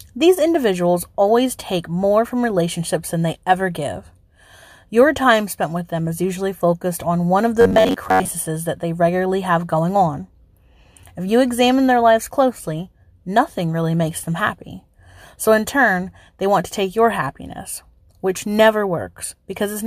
These individuals always take more from relationships than they ever give. Your time spent with them is usually focused on one of the many crises that they regularly have going on. If you examine their lives closely, nothing really makes them happy. So, in turn, they want to take your happiness, which never works because it's